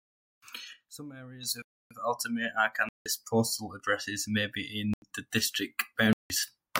Some areas with "Altheimer, Arkansas" postal addresses may be in the district boundaries.